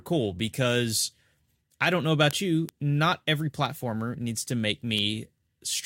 cool because I don't know about you, not every platformer needs to make me